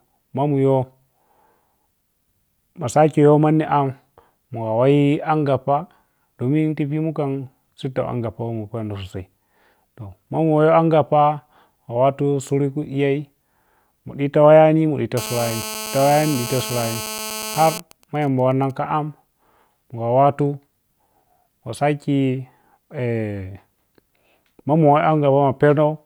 ma mu yoh ma mu yoh ma sake yoh manni am mugha yoh angappa domin ti pimun khan sitto angappa to ma mu yoh angappa ma wattu suru khiyen niɗitayani niɗitasu yani niɗitayani niɗitasu yani han ma yamba kha wanna am ma wattu ma sake ma mu weh angappa ma pheno